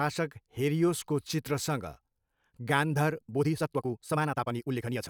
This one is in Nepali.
शासक हेरियोसको चित्रसँग गान्धर बोधिसत्वको समानता पनि उल्लेखनीय छ।